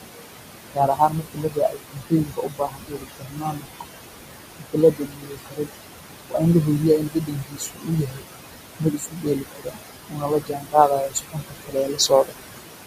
ah, gaar ahaan marka la raaciyo cuntooyinka u baahan dheellitirnaan nafaqo. Marka la dhammeeyo karin, waa in la hubiyaa in dhadhankiisu uu yahay mid isku dheeli tiran, uuna la jaanqaadayo suxuunta kale ee la socda.